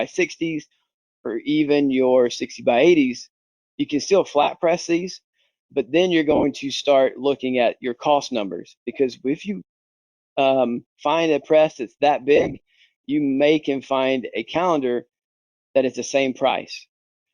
60s, or even your 60 by 80s, you can still flat press these. But then you're going to start looking at your cost numbers because if you um, find a press that's that big, you may can find a calendar that is the same price.